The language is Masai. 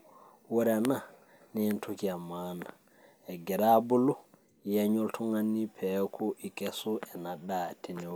Ore ena, naa entoki emaana. Egira abulu, yanyu oltung'ani peeku ikesu endaa teneoku